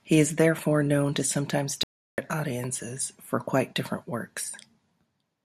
He is therefore known to sometimes disparate audiences for quite different works.